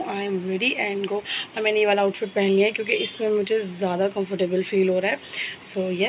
I am ready and go और मैंने ये वाला आउटफिट पहन लिया है क्योंकि इसमें मुझे ज़्यादा कंफर्टेबल फील हो रहा है सो so,